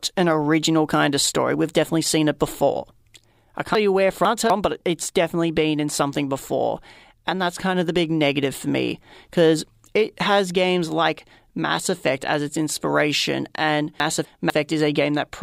an original kind of story. We've definitely seen it before. I can't tell you where from, but it's definitely been in something before. And that's kind of the big negative for me because it has games like Mass Effect as its inspiration, and Mass Effect is a game that